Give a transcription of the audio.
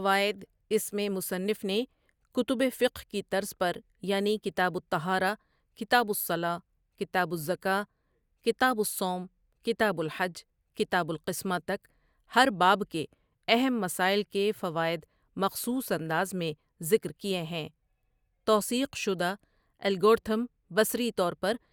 الفوائد اس میں مصنف نے کتب فقہ کی طرز پر یعنی کتاب الطہارۃ، کتاب الصلوٰۃ، کتاب الزکوٰۃ، کتاب الصوم، کتاب الحج کتاب القسمۃ تک ہر باب کے اہم مسائل کے فوائد مخصوص انداز میں ذکر کیے ہیں توثیق شدہ الگورتھم بصری طور پر